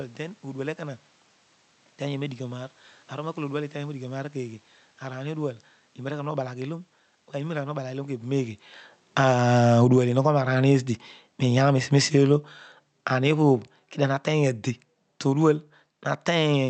ttua odual ekowa aenyio nedighonaar aarobh adighi kaani kakool utehylo rodighio raar obho keeghe? Araahi odual iroaraghodio nobala iiom ara obho marashadio reobale lloon obho kebun eghe? Ati ah odual hogho roaraniedi niyan erripe solo arobhobh kedio hateny ade to dual hatrny iyaro